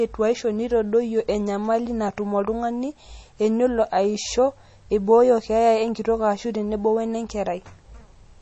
tuaishu neitadoyio enyamali natum oltung'ani enelo aisho eibooyo keeya enkitok aashu tenebo wenenkerai